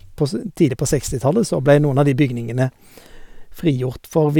på s tidlig på sekstitallet så blei noen av de bygningene frigjort for